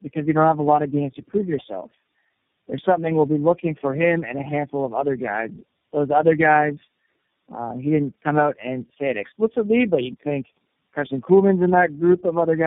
because you don't have a lot of games to prove yourself there's something we'll be looking for him and a handful of other guys. Those other guys, uh, he didn't come out and say it explicitly, but you'd think Carson Kuhlman's in that group of other